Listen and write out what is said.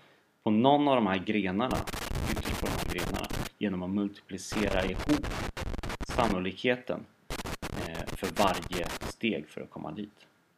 på någon av de här grenarna, ytterst på de här grenarna, genom att multiplicera ihop sannolikheten Eh, för varje steg för att komma dit.